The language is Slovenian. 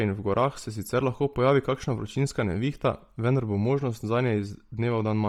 in v gorah se sicer lahko pojavi kakšna vročinska nevihta, vendar bo možnost zanje iz dneva v dan